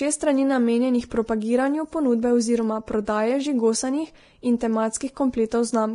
šest strani namenjenih propagiranju ponudbe oziroma prodaje žigosanih in tematskih kompletov znamk.